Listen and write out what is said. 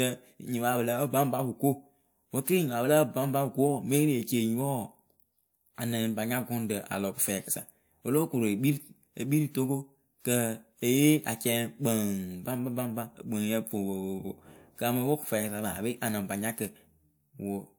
enyipǝ a pɨ lǝ́ǝ baŋba pɨ ko wǝke nyipǝ a pɨ lǝ́ǝ pɨ baŋba pɨ ko wɔɔ mɨŋ e lee ci enyipǝ wɔɔ anɨŋ pa nya gʊŋɖǝ a lɔ kɨfwɛɛkɨ sa olo koru ekpii rɨ Togo kɨ eyee acɛŋyǝ kpɨŋ baŋba baŋba ǝkpɨŋyǝ vovovovoka mɨ pɨ kɨfwɛɛkɨsa paape a lɨŋ pa nya kɨ wʊ